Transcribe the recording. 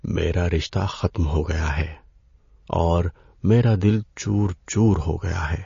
ہمارا رشتہ ختم ہو گیا ہے اور میرا دل چور چور ہو گیا ہے۔